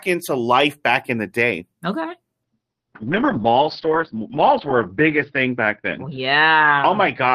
into life back in the day okay remember mall stores malls were a biggest thing back then yeah oh my